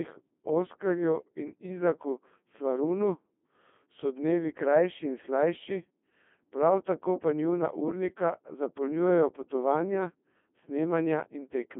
Oskarju in Izaku Svarunu, so dnevi krajši in slajši, prav tako pa njuna urnika zapolnjujejo potovanja, snemanja in tekme.